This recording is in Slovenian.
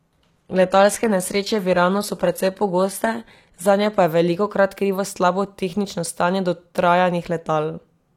Letalske nesreče v Iranu so precej pogoste, zanje pa je velikokrat krivo slabo tehnično stanje dotrajanih letal.